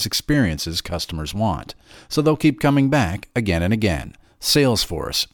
experiences customers want, so they'll keep coming back again and again. Salesforce,